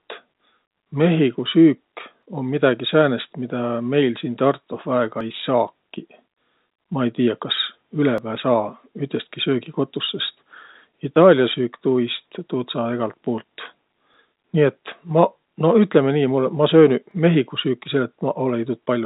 mehhigo süük um midägi säänest, midä meil siin Tartoh väega ei saakiq. Ma ei tiiäq kas ülepää saagi ütestki söögikotussõst. Itaalia süük tuuiist, tuud saa egält puult. Nii et maq, no ütlemi nii mul- ma söönüq mehhigo süüki, selle et ma olõ-õi tuud pall'o